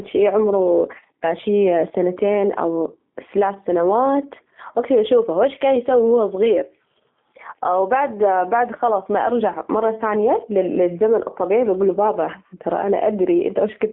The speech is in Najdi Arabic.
شي عمره شي سنتين أو ثلاث سنوات وقتها بشوفه وش كان يسوي وهو صغير، أو بعدبعد خلاص ما أرجع مرة ثانية للزمن الطبيعي، بجول له بابا، ترى أنا أدري إنت وش